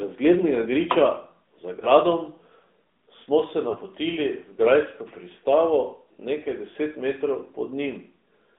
razglednega griča za gradom smo se napotili v grajsko pristavo nekaj deset metrov pod njim.